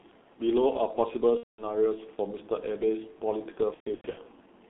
below are possible scenarios for Mister Abe's political future